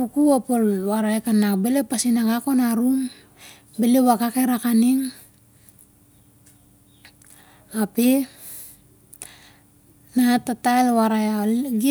fuk u ap ol warai kanak, bel ep pasin akak kon arum, bel i wakak i rak aning. Apeh na e tata el warai iau,